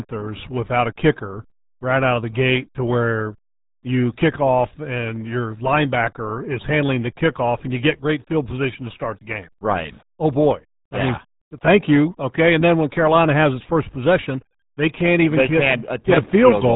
Panthers without a kicker right out of the gate to where you kick off and your linebacker is handling the kickoff and you get great field position to start the game. Right. Oh boy. Yeah. I mean, thank you. Okay. And then when Carolina has its first possession, they can't even they get, can't get a field, field goal.